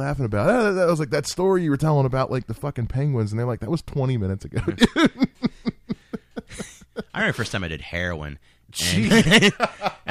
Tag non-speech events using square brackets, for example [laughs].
laughing about?" I ah, was like, "That story you were telling about like the fucking penguins," and they're like, "That was twenty minutes ago." Mm. [laughs] I remember first time I did heroin. And, [laughs]